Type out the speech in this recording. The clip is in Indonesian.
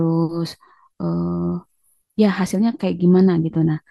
Terus eh, ya hasilnya kayak gimana gitu. Nah,